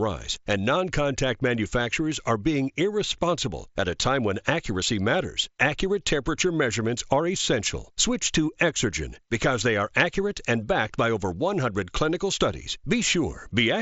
rise, and non contact manufacturers are being irresponsible at a time when accuracy matters. Accurate temperature measurements are essential. Switch to Exergen because they are accurate and backed by over 100 clinical studies. Be sure, be